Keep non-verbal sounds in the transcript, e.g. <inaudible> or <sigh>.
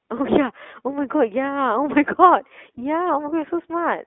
<laughs> oh ya oh my god ya oh my god <laughs> ya oh my god you're so smart